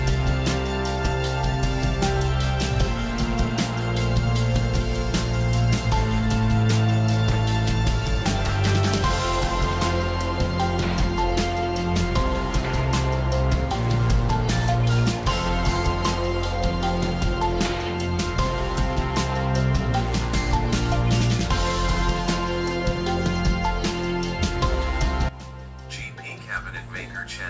Cabinet Maker channel